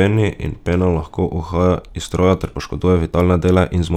peni in pena lahko uhaja iz stroja ter poškoduje vitalne dele in